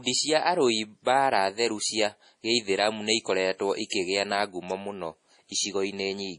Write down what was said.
cia arui a mbaara theru cia gĩithiramu nĩ ikoretwo ikĩgĩa na ngumo mũno icigo-inĩ nyingĩ.